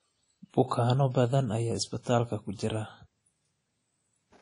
Bukaanno badan ayaa isbitaalka ku jira